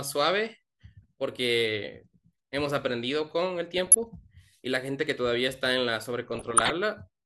suave porque hemos aprendido con el tiempo y la gente que todavía está en la sobrecontrolarla